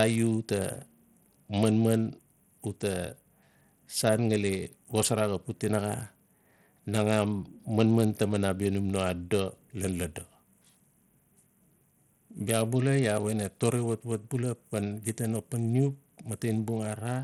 iu u ta manman u ta san ngali xosara xa pu tinaxa. nangam manman taman numno adodo, lan lado. Bia bula iaa we na tore watwat bila pan xida no pananiu, matenbung arara